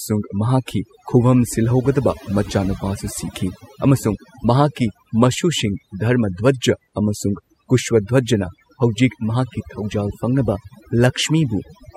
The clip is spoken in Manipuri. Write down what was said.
ꯑꯃꯁꯨꯡ ꯃꯍꯥꯛꯀꯤ ꯈꯨꯚꯝ ꯁꯤꯜꯍꯧꯒꯗꯕ ꯃꯆꯥꯅꯨꯄꯥꯁꯨ ꯁꯤꯈꯤ ꯑꯃꯁꯨꯡ ꯃꯍꯥꯛꯀꯤ ꯃꯁꯨꯁꯤꯡ ꯙꯔꯃꯙ꯭ꯋꯖꯥ ꯑꯃꯁꯨꯡ ꯀꯨꯁꯥꯙ꯭ꯋꯖꯥꯅ ꯍꯧꯖꯤꯛ ꯃꯍꯥꯛꯀꯤ ꯊꯧꯖꯥꯜ ꯐꯪꯅꯕ ꯂꯛꯁꯃꯤꯕꯨ